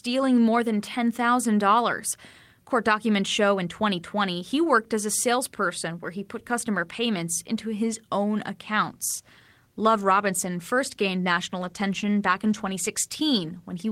stealing more than $10,000. Court documents show in 2020 he worked as a salesperson where he put customer payments into his own accounts. Love Robinson first gained national attention back in 2016 when he